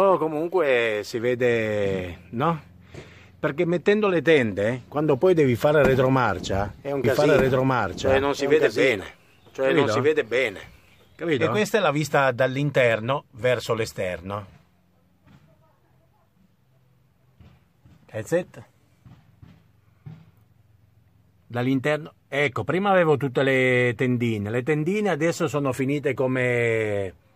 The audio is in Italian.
comunque si vede, no? Perché mettendo le tende, quando poi devi fare retromarcia, è un casino. Cioè non si vede bene. Capito? e questa è la vista dall'interno verso l'esterno. That's it. Dall'interno. Ecco, prima avevo tutte le tendine. Le tendine adesso sono finite come